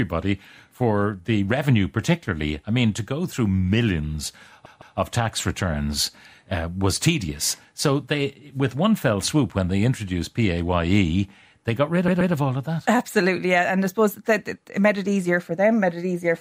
everybody? For the revenue, particularly. I mean, to go through millions of tax returns uh, was tedious. So they, with one fell swoop, when they introduced PAYE, they got rid of all of that. Absolutely, yeah. And I suppose that it made it easier for them, made it easier